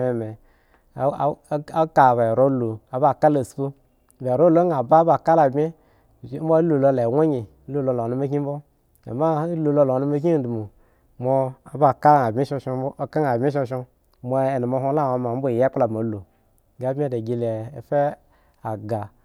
wyen mi a a a a ka ba ero lu a kk lo spo era la le bmi kushi a lu lo eggon gi lu lo elme kye bmo a lode elema ta dodoma ba k lo spo band mo elumo la wo ne ma ka llo sme akpla ba lu ga gi fa aga